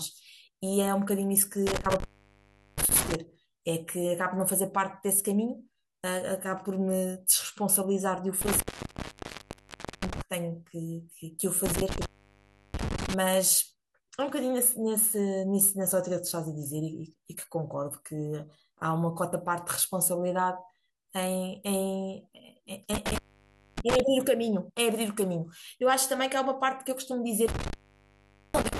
E é um bocadinho isso que suceder. É que acabo por não fazer parte desse caminho, ah, acabo por me desresponsabilizar de o que tenho que, que, que o fazer, Mas. É um bocadinho nesse, nesse, nisso- nessa ótica que tu estás a dizer e, e que concordo que há uma cota parte de responsabilidade em, em, em, abrir o caminho, em abrir o caminho. Eu acho também que há uma parte que eu costumo dizer,